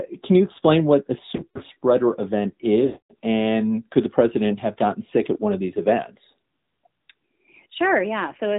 can you explain what a super spreader event is? And could the president have gotten sick at one of these events? Sure, yeah. So a